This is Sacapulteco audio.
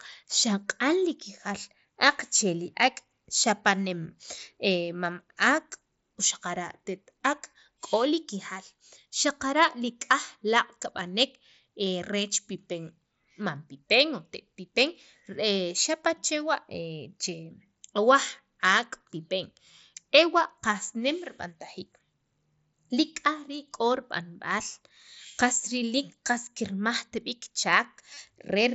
xaq'an rajal aqache' li ak' xapa' nem mam ak', xaqara' te't ak' k'o kijaal xaqara' li k'aj laaq' kab'anek reech pipen mam pipen o mam pipen xapa' chewa' che awaj ak', pipen ewa' qas nem rib'antajiik li k'aj rii' k'o rib'anb'al qas riliik qas kirmajt b'ii chaak re